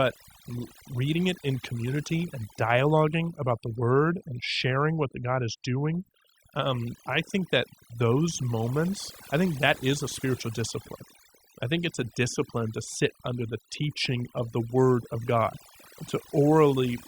but reading it in community and dialoguing about the word and sharing what the God is doing. Um, I think that those moments, I think that is a spiritual discipline. I think it's a discipline to sit under the teaching of the word of God to orally